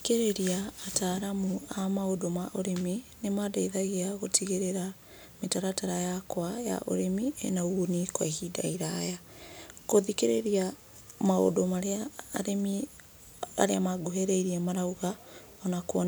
Gũthikĩrĩria ataramu a maũndũ ma ũrĩmi nĩmandeithagia gũtigĩrĩra mĩtaratara yakwa ya ũrĩmi ĩna ũguni kwa ihinda iraya. Gũthikĩrĩria maũndũ marĩa arĩmi arĩa manguhĩrĩirie marauga ona kuo